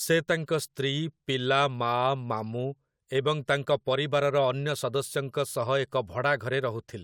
ସେ ତାଙ୍କ ସ୍ତ୍ରୀ, ପିଲା, ମାଆ, ମାମୁଁ, ଏବଂ ତାଙ୍କ ପରିବାରର ଅନ୍ୟ ସଦସ୍ୟଙ୍କ ସହ ଏକ ଭଡ଼ା ଘରେ ରହୁଥିଲେ